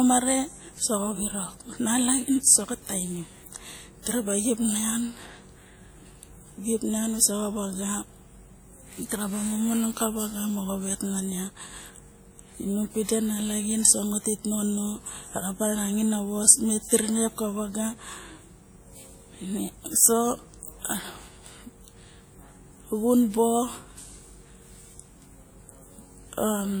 tomare soxa virok nalaxin soxa tamim diraba xip nain xip nian usi xa vaga diraba momongong kavaga moxo vet nian inom pidi nalaxin moxo sangot it nono mo rabe nangain a vos me tinirep ka vaga ne so a xun bo a